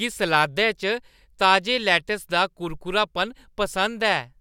सलादै च ताजे लैट्टस दा कुरकुरापन पसंद ऐ।